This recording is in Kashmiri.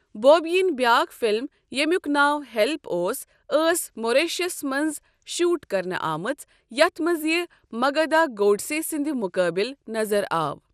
بوبی یِنۍ بیٛاکھ فِلم، ییٚمیُک ناو 'ہیلپ' اوس، ٲس ماریشسَس منٛز شوٹ کرنہٕ آمٕژ، یَتھ منٛز یہِ مگدھا گوڈسے سٕنٛدِ مُقٲبلٕ نظر آو۔